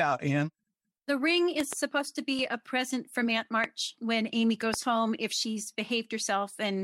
out, Anne? The ring is supposed to be a present from Aunt March when Amy goes home if she's behaved herself and